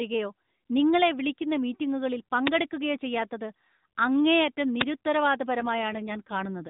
വരുകയോ നിങ്ങളെ വിളിക്കുന്ന മീറ്റിംഗുകളിൽ പങ്കെടുക്കുകയോ ചെയ്യാത്തത് അങ്ങേയറ്റം നിരുത്തരവാദപരമായാണ് ഞാൻ കാണുന്നത്.